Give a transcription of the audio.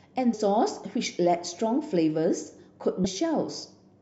and sauce which lacked strong flavours could shells